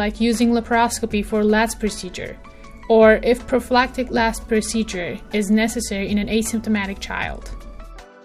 like using laparoscopy for Ladd's procedure, or if prophylactic Ladd's procedure is necessary in an asymptomatic child.